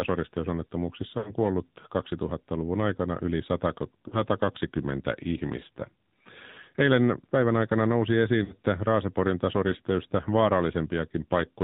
Tasoristeysonnettomuuksissa kuollut 2000-luvun aikana yli 100, 120 ihmistä. Eilen päivän aikana nousi esiin, että Raaseporin tasoristeystä vaarallisempiakin paikkoja